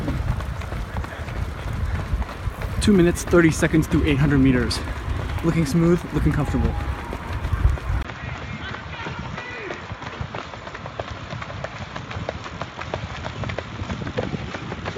2 minutes 30 seconds through 800 meters. Looking smooth, looking comfortable.